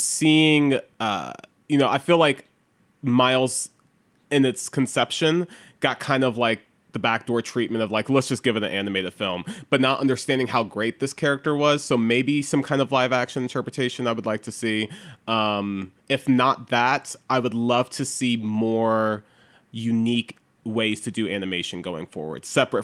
seeing, uh, you know, I feel like Miles in its conception got kind of like the backdoor treatment of like let's just give it an animated film, but not understanding how great this character was. So maybe some kind of live action interpretation I would like to see. Um, if not that, I would love to see more unique ways to do animation going forward, separate